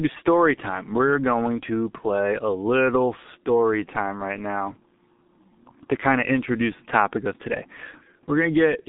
to do story time. We're going to play a little story time right now to kind of introduce the topic of today. We're going to get